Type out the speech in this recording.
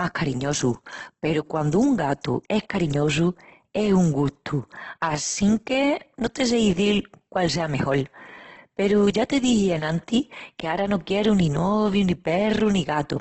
cariñosus peru quandu un gatu es cariñosu es un gustu assinque no te sé izil quál sea mejol. Peru ya te dixi enantis que ara no quieru ni noviu ni perru ni gatu.